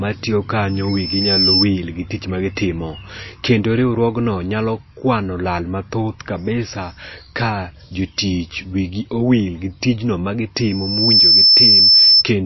matiyo kanyo wigi nyalo wil gi tich magitimo. Kendo riwruogno nyalo kwano lal mathoth kabisa ka jotuch wigi owil gi tijno magitimo, mowinjo gitim kendo